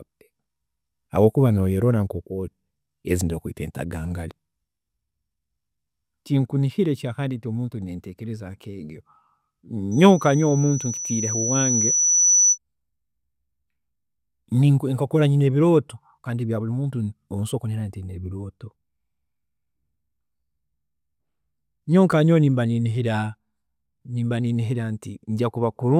habwookuba noyerola nkoku ori, ezi nizo bakweeta entagaangari, tinkunihira ekyaakandi nti omuntu ayine enteekereza nkeegyo, nyowe nkanyowe omuntu nkitiireho owange, nika nkakura nyine ebirooto kandi ebya buri muntu owu nsobola kunihira nti ayine ebirooto. Nyowe nkanyowe nimba niinihira nimba niinihira nti njya kuba